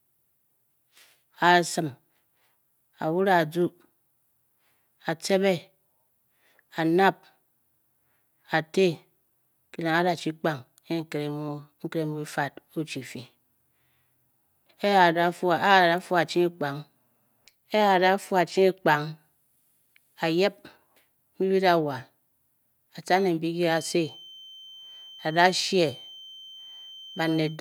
a a-sim a wure a zuu, a tcebe, a nab, a te kirenghe a da- chi kpang ke nkere mu, nkere mu bifad o chi fyi, e-e a da a- fu, e-e a da-fu a chi kpang e-e a da- fu a ching ekpang. a yip mbi bi da wa a tca ne mbi ke kase a da she baned